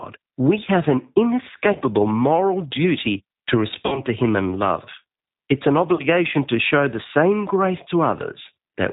We have an inescapable moral duty to respond to him in love. It's an obligation to show the same grace to others that